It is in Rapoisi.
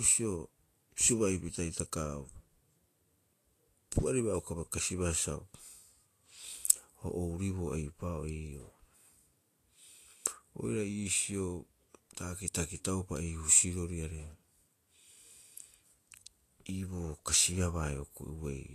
bisio suba'ipita hitaka pu'ariba a uka bai kasibaa sa, o ouriboo eipa'oo ii'oo. Oirare iisio ta aga kitakitaupa ii husiroriarei, iiboo kasiabaa hioko'i uei